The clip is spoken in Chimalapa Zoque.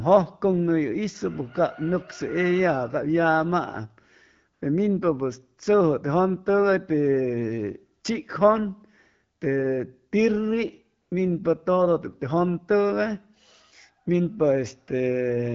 jujcun'u ye isu pues cab nucsu eyaju te tirria minpa todo jun tugay minpa este